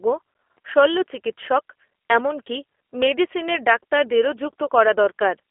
শল্য চিকিৎসক এমনকী মেডিসিনের ডাক্তারদেরও যুক্ত করা দরকার